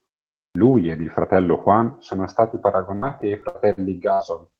Lui ed il fratello Juan sono stati paragonati ai fratelli Gasol,